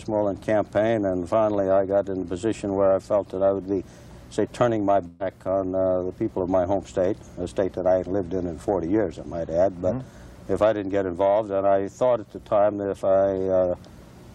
Westmoreland campaign, and finally I got in a position where I felt that I would be, say, turning my back on uh, the people of my home state, a state that I had lived in in 40 years, I might add. But mm -hmm. if I didn't get involved, and I thought at the time that if I uh,